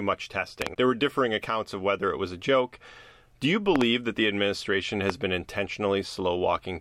much testing. There were differing accounts of whether it was a joke. Do you believe that the administration has been intentionally slow walking